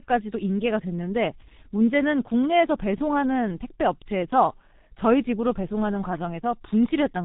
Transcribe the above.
업체까지도 인계가 됐는데 문제는 국내에서 배송하는 택배 업체에서 저희 집으로 배송하는 과정에서 분실했던